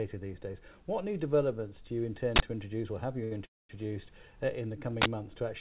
these days. What new developments do you intend to introduce, or have you introduced, uh, in the coming months to